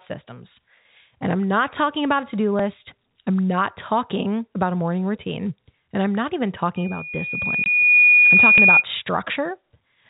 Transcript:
systems. And I'm not talking about a to do list, I'm not talking about a morning routine, and I'm not even talking about discipline. I'm talking about structure,